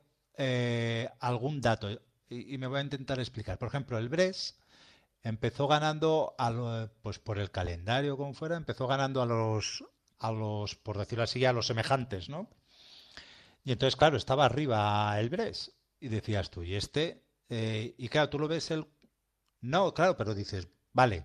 eh, algún dato. Y, y me voy a intentar explicar. Por ejemplo, el Bres Empezó ganando a lo- pues por el calendario como fuera, empezó ganando a los a los por decirlo así a los semejantes, ¿no? Y entonces claro, estaba arriba el Bres y decías tú, y este Eh, y claro, tú lo ves el no, claro, pero dices, vale,